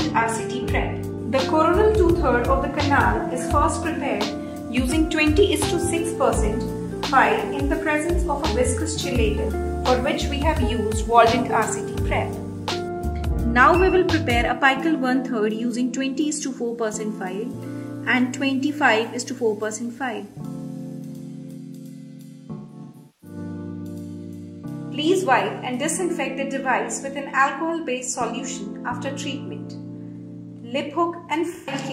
RCT prep. The coronal two-third of the canal is first prepared using 20 is to 6% pile in the presence of a viscous chelator for which we have used Waldent RCT prep. Now we will prepare apical one-third using 20 is to 4% file and 25 is to 4% file. Please wipe and disinfect the device with an alcohol-based solution after treatment. Lip hook and file